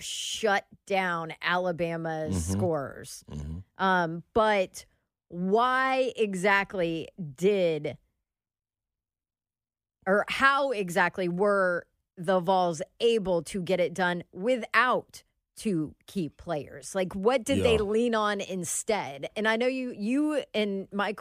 shut down Alabama's mm-hmm. scorers. Mm-hmm. Um, but why exactly did or how exactly were the Vols able to get it done without two key players? Like, what did yeah. they lean on instead? And I know you, you and Michael,